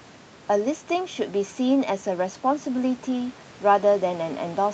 a listing should be seen as a responsibility rather than an endorsement